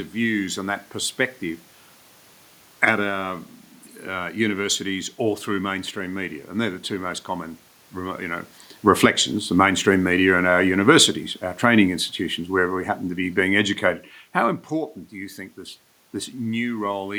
of views and that perspective at our um, uh, universities or through mainstream media. And they're the two most common you know, reflections the mainstream media and our universities, our training institutions, wherever we happen to be being educated. How important do you think this, this new role